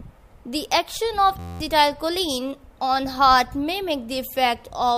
the action of acetylcholine on heart mimic the effect of